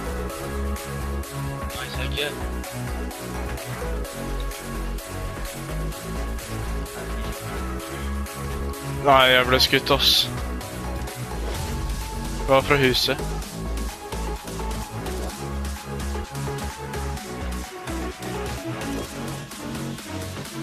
Nei, jeg ble skutt, ass. Det var fra huset.